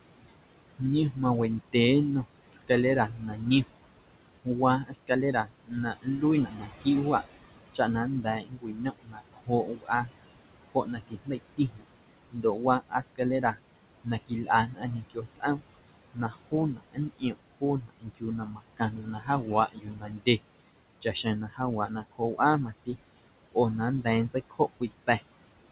Niom mawendyee nnom scalera na niom waa scalera na nluiinaꞌ naquiiꞌ waꞌ chaꞌ na nnda̱a̱ nncwiñomꞌ nacjooꞌ wꞌaa joꞌ na tijndeitinaꞌ ndoꞌ waa ꞌaascalera na quilꞌa nnꞌaⁿ ñequio tsꞌoom na juunaꞌ nntꞌiomꞌ juunaꞌ yuu na macaⁿnaꞌ na jawaaꞌ yuu na ndye chaꞌxjeⁿ na jawaaꞌ nacjooꞌ wꞌaa mati oo na nnda̱a̱ nntseicjoꞌ cwii ta̱